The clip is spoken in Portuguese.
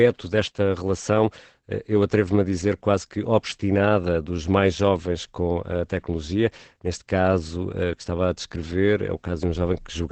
desta relação eh, eu atrevo-me a dizer, quase que obstinada dos mais jovens com a tecnologia. Neste caso eh, que estava a descrever, é o caso de um jovem que